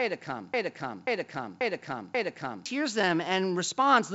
to come. hears them and responds.